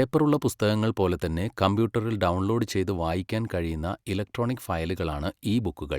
പേപ്പറുള്ള പുസ്തകങ്ങൾ പോലെ തന്നെ കമ്പ്യൂട്ടറിൽ ഡൗൺലോഡ് ചെയ്ത് വായിക്കാൻ കഴിയുന്ന ഇലക്ട്രോണിക് ഫയലുകളാണ് ഇ ബുക്കുകൾ.